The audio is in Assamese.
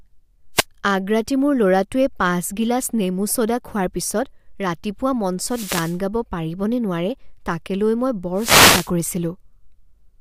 আগৰাতি মোৰ ল'ৰাটোৱে পাঁচ গিলাচ নেমু ছ'ডা খোৱাৰ পিছত ৰাতিপুৱা মঞ্চত গান গাব পাৰিব নে নোৱাৰে তাকে লৈ মই বৰ চিন্তা কৰিছিলোঁ।